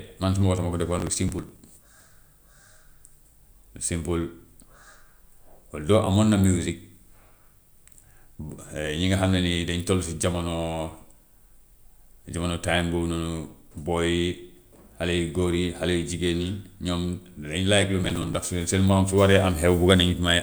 man sama bos dama ko defoon lu simple; lu simple also amoon na music bu yi nga xam ne nii dañu toll si jamono, jamono time boobu noonu, boy yi xale yu góor yi, xale yu jigéen ñi, ñoom danañ laaj lu mel noonu ndax su seen morom su waree am xew bu